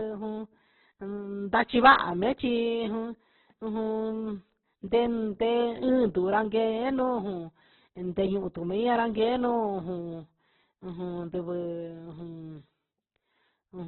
jun, jun ndachi va'a mechí jun, nden nden uun ndurnake'eno jun ndeyu tuu nuu ñanrakeno jun, ujun nduvuu ujun,